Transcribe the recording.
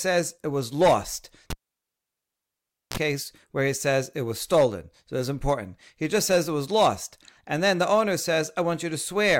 says, It was lost. case where he says it was stolen. So it's important. He just says it was lost. And then the owner says, I want you to swear